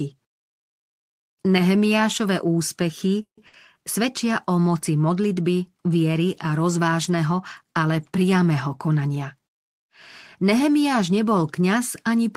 Nehemiášové úspechy svedčia o moci modlitby, viery a rozvážneho, ale priameho konania. Nehemiáš nebol kňaz ani